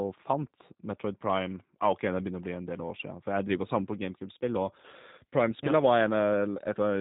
fant Metroid Prime ah, OK, det begynner å bli en del år siden, for jeg driver og samler på GameCube-spill, og Prime-spillene ja. var en, et av